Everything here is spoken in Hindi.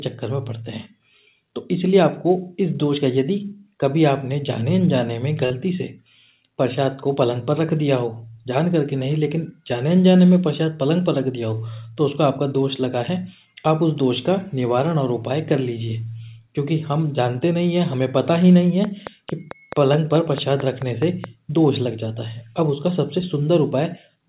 चक्कर में पड़ते हैं तो इसलिए आपको इस दोष का यदि कभी आपने जाने अनजाने में गलती से प्रसाद को पलंग पर रख दिया हो जान करके नहीं लेकिन जाने अनजाने में प्रसाद पलंग पर रख दिया हो तो उसका आपका दोष लगा है आप उस दोष का निवारण और उपाय कर लीजिए क्योंकि हम जानते नहीं हैं हमें पता ही नहीं है कि पलंग पर प्रसाद रखने से दोष लग जाता है अब उसका सबसे सुंदर उपाय